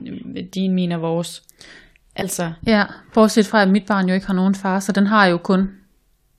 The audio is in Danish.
din, min og vores. Altså. Ja, bortset fra, at mit barn jo ikke har nogen far, så den har jo kun,